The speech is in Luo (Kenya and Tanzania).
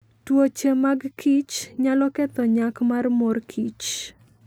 Tuoche mag kichnyalo ketho nyak mar mor kich.